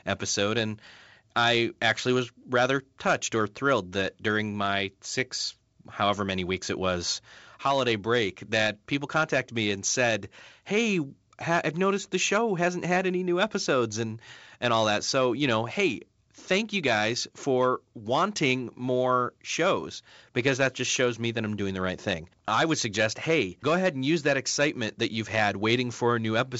episode, and I actually was rather touched or thrilled that during my six, however many weeks it was, holiday break, that people contacted me and said, Hey, I've noticed the show hasn't had any new episodes and and all that. So you know, hey, thank you guys for wanting more shows because that just shows me that I'm doing the right thing. I would suggest, hey, go ahead and use that excitement that you've had waiting for new